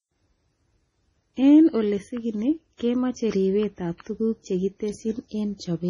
Eng olesigini kemoch ribetab tuguk chekitesyi eng chobet